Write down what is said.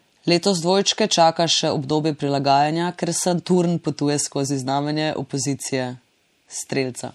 Letos dvojčke čaka še obdobje prilagajanja, ker Saturn potuje skozi znamenje opozicije, strelca.